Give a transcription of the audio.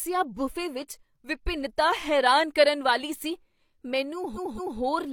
Buffet ਵਿੱਚ ਵਿਭਿੰਨਤਾ ਹੈਰਾਨ ਕਰਨ ਵਾਲੀ ਸੀ! ਮੈਨੂੰ ਹੋਰ